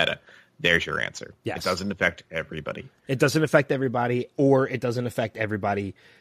meta? there's your answer. Yes. It doesn't affect everybody. It doesn't affect everybody, or it doesn't affect everybody